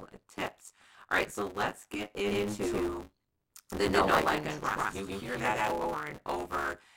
tips. All right, so let's get into the know, like, and trust. You hear that over and over.